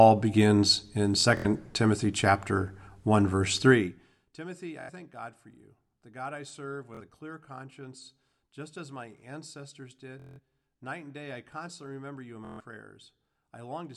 begins in 2 Timothy chapter 1, verse 3. Timothy, thank God for you, the God I serve with a clear conscience, just as my ancestors did. Night and day I constantly remember you in my prayers. I long to